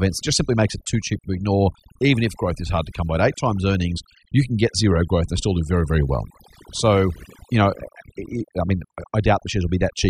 events. It just simply makes it too cheap to ignore, even if growth is hard to come by. At eight times earnings, you can get zero growth and still do very, very well. So, you know, I mean, I doubt the shares will be that cheap